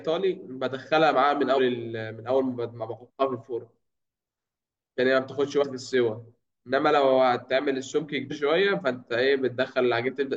ايطالي بدخلها معاها من اول ال... من اول ما بت- ما بحطها في الفرن عشان هي ما بتاخدش في السوا انما لو هتعمل السمك كبير شوية فانت ايه بتدخل العجينة تبدأ